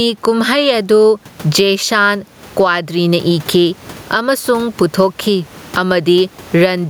ꯀꯨꯝꯍꯩ ꯑꯗꯨ ꯖꯦꯏꯁꯥꯟ ꯀ꯭ꯋꯥꯗ꯭ꯔꯤꯅ ꯏꯈꯤ ꯑꯃꯁꯨꯡ ꯄꯨꯊꯣꯛꯈꯤ ꯑꯃꯗꯤ ꯔꯟꯗꯤꯞ